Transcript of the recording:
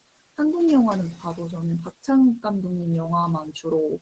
한국 영화는 봐도 저는 박찬욱 감독님 영화만 주로